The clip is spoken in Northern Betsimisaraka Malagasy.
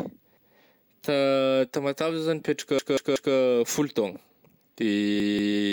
ta Tamatavy zah nipetraka folo taogna